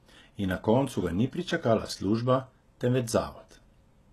In na koncu ga ni pričakala služba, temveč zavod.